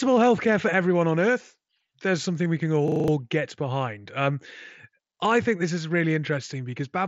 healthcare for everyone on earth. There's something we can all all get behind. Um, I think this is really interesting because